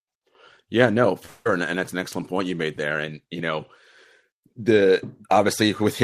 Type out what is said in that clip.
Yeah, no, for sure. And, and that's an excellent point you made there. And, you know, the obviously with